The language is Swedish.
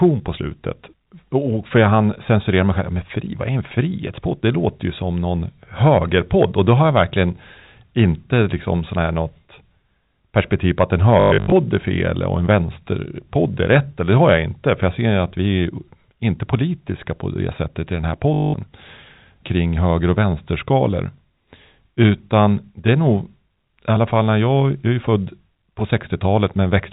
på slutet. Och för jag han censurerar mig själv. Men fri, vad är en frihetspodd? Det låter ju som någon högerpodd och då har jag verkligen inte liksom sån här något perspektiv på att en högerpodd är fel och en vänsterpodd är rätt. Eller det har jag inte. För jag ser att vi är inte politiska på det sättet i den här podden. Kring höger och vänsterskalor. Utan det är nog, i alla fall när jag, jag är född på 60-talet men växte